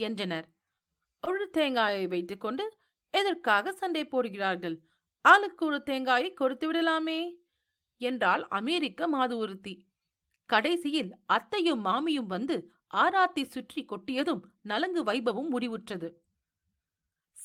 என்றனர் ஒரு தேங்காயை வைத்துக்கொண்டு எதற்காக சண்டை போடுகிறார்கள் ஆளுக்கு ஒரு தேங்காயை கொடுத்து விடலாமே என்றாள் அமெரிக்க மாதுவருத்தி கடைசியில் அத்தையும் மாமியும் வந்து ஆராத்தி சுற்றி கொட்டியதும் நலங்கு வைபவம் முடிவுற்றது